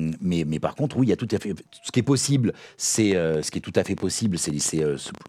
mais, par contre, oui, il y a tout à fait. Ce qui est possible, c'est ce qui est tout à fait possible, c'est ce,